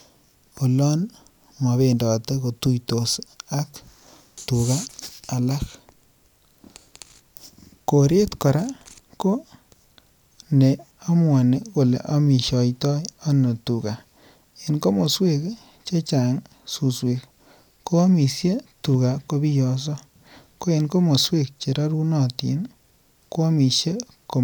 olan mabendote kotuitos ak tuga alak . Koreet kora ko ko neamuani kole amisiataa ano tuga. En komosuek chechang susuek koamisie tuga kobiyoso ko kakmasuek cherarynotin koamisie